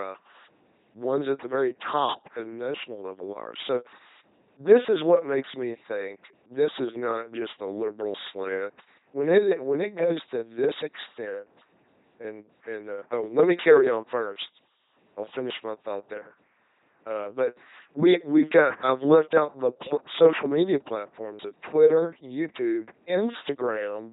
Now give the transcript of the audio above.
Ones at the very top at a national level are. So, this is what makes me think this is not just a liberal slant. When it when it goes to this extent, and and uh, oh, let me carry on first. I'll finish my thought there. Uh, but we we've got I've left out the pl- social media platforms of Twitter, YouTube, Instagram.